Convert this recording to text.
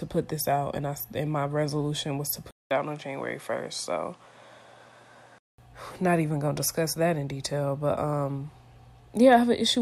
to put this out, and I and my resolution was to put it out on January first. So, not even gonna discuss that in detail. But um, yeah, I have an issue